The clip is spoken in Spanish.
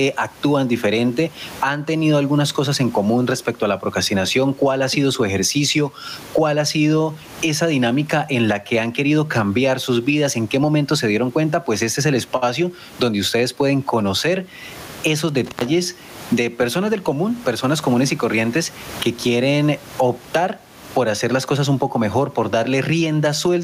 actúan diferente, han tenido algunas cosas en común respecto a la procrastinación, cuál ha sido su ejercicio, cuál ha sido esa dinámica en la que han querido cambiar sus vidas, en qué momento se dieron cuenta, pues este es el espacio donde ustedes pueden conocer esos detalles de personas del común, personas comunes y corrientes que quieren optar por hacer las cosas un poco mejor, por darle riendas